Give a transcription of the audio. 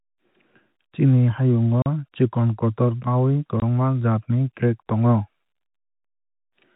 Chini hayung chikon kotor nawui kwbangma jaat ni cake tongo.